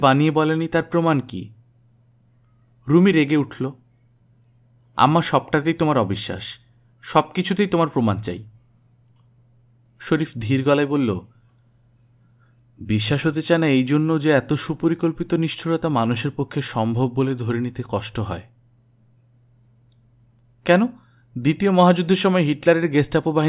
বানিয়ে বলেনি তার প্রমাণ কি রুমি রেগে উঠল আমার সবটাতেই তোমার অবিশ্বাস সব কিছুতেই তোমার প্রমাণ চাই শরীফ ধীর গলায় বলল বিশ্বাস হতে চায় না এই জন্য যে এত সুপরিকল্পিত নিষ্ঠুরতা মানুষের পক্ষে সম্ভব বলে ধরে নিতে কষ্ট হয় কেন দ্বিতীয় মহাযুদ্ধের সময় হিটলারের গেস্টাপো বাহিনী